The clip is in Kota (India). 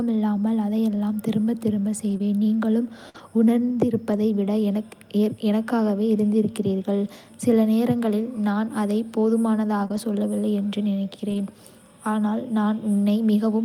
தயக்கமில்லாமல் அதையெல்லாம் திரும்ப திரும்ப செய்வேன். நீங்களும் உணர்ந்திருப்பதை விட, எனக்காகவே இருந்திருக்கிறீர்கள். சில நேரங்களில் நான் அதை போதுமானதாக சொல்லவில்லை என்று நினைக்கிறேன், ஆனால் நான் உன்னை மிகவும்